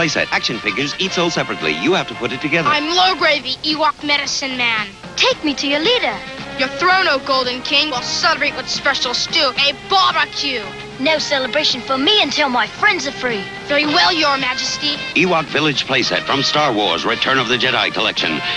playset. Action figures, each sold separately. You have to put it together. I'm Logray, the Ewok medicine man. Take me to your leader. Your throne, O Golden King, will celebrate with special stew, a barbecue. No celebration for me until my friends are free. Very well, Your Majesty. Ewok Village playset from Star Wars Return of the Jedi Collection.